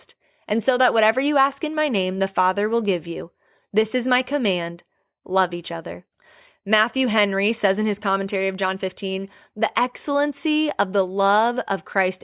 and so that whatever you ask in my name, the Father will give you. This is my command love each other. Matthew Henry says in his commentary of John 15, the excellency of the love of Christ